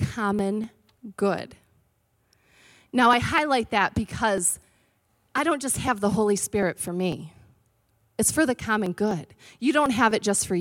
common good. Now, I highlight that because I don't just have the Holy Spirit for me, it's for the common good. You don't have it just for